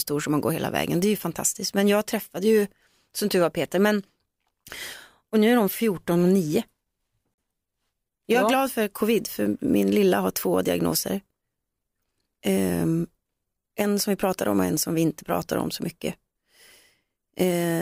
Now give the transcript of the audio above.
stor som man går hela vägen. Det är ju fantastiskt. Men jag träffade ju, som tur var Peter, men och nu är de 14 och 9. Jag är ja. glad för covid, för min lilla har två diagnoser. Um, en som vi pratar om och en som vi inte pratar om så mycket. Eh,